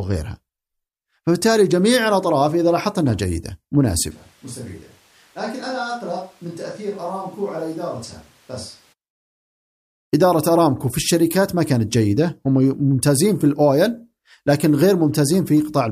وغيرها فبالتالي جميع الاطراف اذا لاحظت انها جيده مناسبه مستفيده لكن انا اقلق من تاثير ارامكو على اداره سابك بس إدارة أرامكو في الشركات ما كانت جيدة هم ممتازين في الأويل لكن غير ممتازين في قطاع